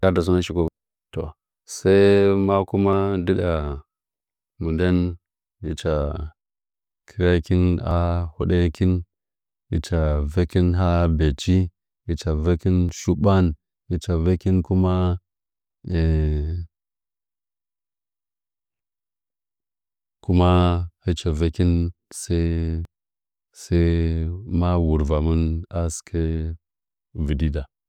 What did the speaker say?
tadi sɚnɚchi bo’o to sɚn ma kuma ndɨɗan mɨndɚn hɨcha keekih a hodɚ ngɚkin hɨcha vɚkih ha bɚ chic yɚkin shibwan vɚkih kuma hɨcha vɚkin sɚɚ ma vamɨn a sɨkɚ vɨɗi da